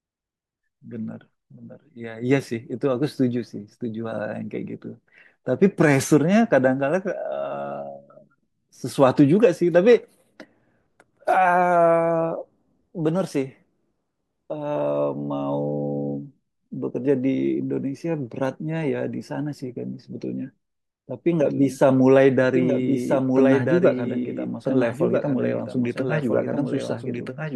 Benar, benar. Iya, iya sih. Itu aku setuju sih, setuju hal yang kayak gitu. Tapi pressure-nya kadang-kala eh, sesuatu juga sih. Tapi eh benar sih. Eh, mau bekerja di Indonesia beratnya ya di sana sih kan sebetulnya. Tapi nggak bisa mulai dari tengah juga kadang kita. Maksudnya level kita mulai langsung di tengah juga kadang susah gitu.